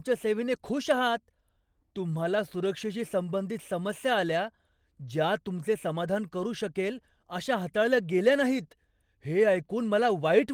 सेवेने खुश आहात. तुम्हाला सुरक्षेशी संबंधित समस्या आल्या, ज्या तुमचे समाधान करु शकेल अशा हाताळल्या गेल्या नाहीत हे ऐकून मला वाईट